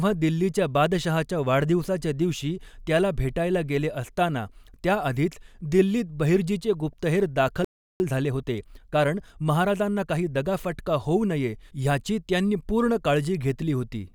दिल्लीच्या बादशहाच्या वाढदिवसाच्या दिवशी त्याला भेटायला गेले असताना त्याआधीच दिल्लीत बहिर्जीचे गुप्तहेर दाखल झाले होते कारण महाराजांना काही दगा फ़टका होऊ नये ह्याची त्यांनी पूर्ण काळजी घेतली होती.